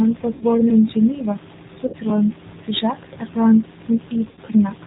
was born in Geneva, Switzerland to Jacques Argand and Eve Carnac.